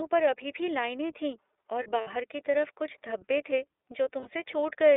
पर अभी भी लाइनें थीं और बाहर की तरफ कुछ धब्बे थे जो तुमसे छूट गए